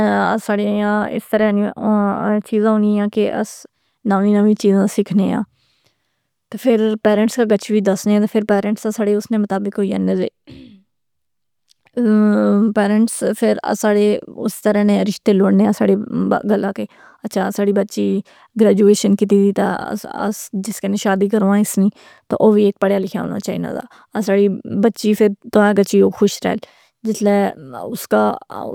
اساڑیاں اس طرح نی چیزاں ہونیاں کہ اس نوی نوی چیزاںں سکھنے آں۔ تہ فر پیرنٹس دسنے آں۔ تہ فر پیرنٹس اساڑے اس نے مطابق ہوئی یا ے ذے۔ پیرنٹس فر اساڑے اس طرح نے رشتے لوڑنے آ ساڑے گلا کہ۔ اچھا ساڑی بچی گریجویشن کیتی دی تا اس جس کنی شادی کروانی اسنی۔ تہ او وی پڑھیا لکھیا ہونا چاہینہ دا۔ اساڑی بچی فر توڑا گچھی او خوش رہ۔ جس لےاس کا